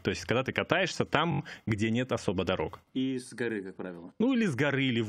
то есть когда ты катаешься там, где нет особо дорог. И с горы, как правило. Ну или с горы, или в